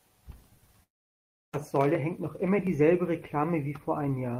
Litfaßsäule hängt noch immer dieselbe Reklame wie vor einem Jahr.